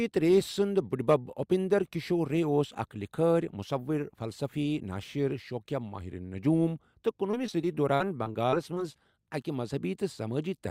جیت رےسُند بٕڑِبَب، اٗپیندر کشور رے اوس اکھ لِکھٲرۍ، مصور، فِلسفی، نٲشِر، شوقیہ مٲہر نَجوٗم، تہٕ کُنوُہِمہِ صٔدی دوران بنگالس منٛز أکِہِ مذہبی تہٕ سمٲجی